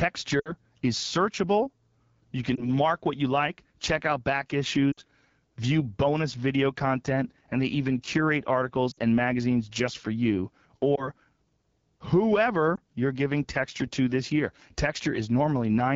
Texture is searchable. You can mark what you like, check out back issues, view bonus video content, and they even curate articles and magazines just for you or whoever you're giving Texture to this year. Texture is normally